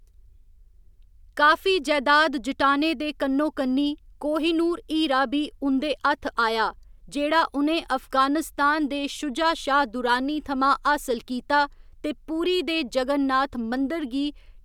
काफी जैदाद जुटाने दे कन्नोकन्नी, कोहिनूर हीरा बी उं'दे हत्थ आया, जेह्‌‌ड़ा उ'नें अफगानिस्तान दे शुजा शाह दुर्रानी थमां हासल कीता ते पुरी दे जगन्नाथ मंदर गी